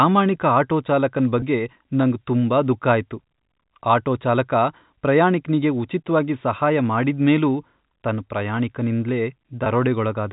ಪ್ರಾಮಾಣಿಕ ಆಟೋ ಚಾಲಕನ್ ಬಗ್ಗೆ ನಂಗ್ ತುಂಬಾ ದುಃಖ ಆಯ್ತು. ಆಟೋ ಚಾಲಕ ಪ್ರಾಯಾಣಿಕ್ನಿಗೆ ಉಚಿತ್ವಾಗಿ ಸಹಾಯ ಮಾಡಿದ್ ಮೇಲೂ ತನ್ ಪ್ರಯಾಣಿಕನಿಂದ್ಲೇ ದರೋಡೆಗೊಳಗಾದ